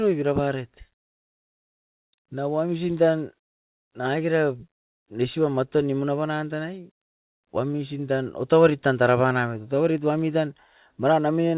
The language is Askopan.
birui birabaret. Nao wamsin tan nangakera nisiwam matan ni muna banan tanai wamsin tan otoarit tan tara banamit otoarit wami tan baranami